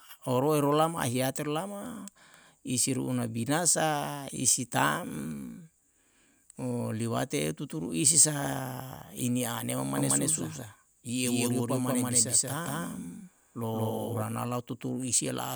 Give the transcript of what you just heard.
oro ero lama ahiteru lama isiru una binasa isi ta'm mo liwate tuturu isi sa i ni aneo mane susah i eu worio pamane bisa ta'm lo urana lau tuturu isie